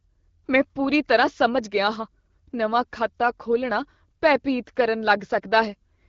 ਮੈਂ ਪੂਰੀ ਤਰ੍ਹਾਂ ਸਮਝ ਗਿਆ ਹਾਂ ਨਵਾਂ ਖਾਤਾ ਖੋਲ੍ਹਣਾ ਭੈ ਭੀਤ ਕਰਨ ਲੱਗ ਸਕਦਾ ਹੈ,